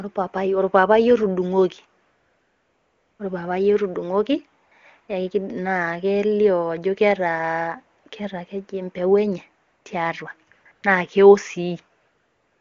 orpapai, orpapai otudung'oki. Orpapai otudung'oki naa keelio ajo ketaa, keeta keji empeu enye tiatua naa keo sii.